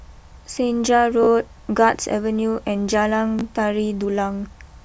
Senja Road Guards Avenue and Jalan Tari Dulang